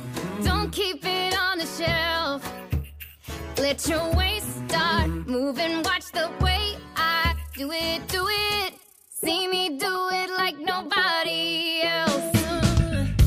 Don't keep it on the shelf. Let your waist start moving. Watch the way I do it, do it.